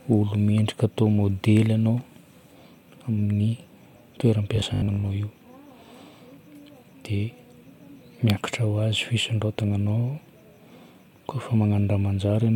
olo mendrika atao môdely anao amin'ny toeram-piasananao io. Dia miakatra ho azy fisondrotananao kôfa magnano raha manjary